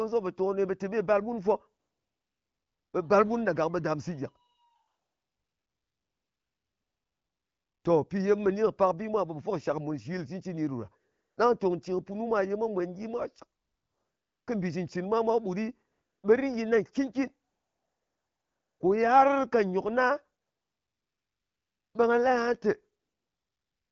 gomɨs mwa, pò tong ɗo nyi, ɓe tè me balp wun fwo. Ɓe bàlp wun ɗa gàk, ɓe dàm sìt gàk. Tò, pi ye mu pò ni kɨ pak bi mwa pò fwo kɨ shak mùn shɨ yɨl cɨni ɗo ɗa. Ɗang tòng cè kɨ punu mwa ye mwa mwèn gyi kɨshɨk, kɨ mbì cɨn-cɨn kɨ mwa mwā kɨɓut ɗɨ, ɓe rit nyit na nkin-kin. Ko ye har ka nyok na, ɓe nga lɨ aha tè,